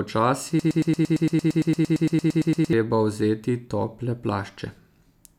Počasi treba vzeti tople plašče.